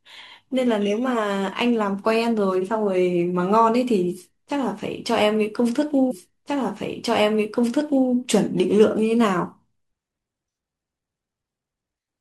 nên là nếu mà anh làm quen rồi xong rồi mà ngon ấy thì chắc là phải cho em cái công thức chuẩn định lượng như thế nào